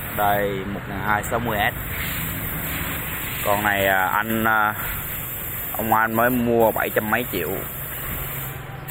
đây 1260S con này à, anh à, ông anh mới mua 700 mấy triệu